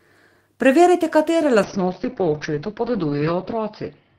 Preverite, katere lastnosti po očetu podedujejo otroci!